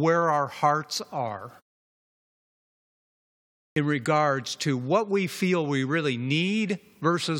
where our hearts are in regards to what we feel we really need versus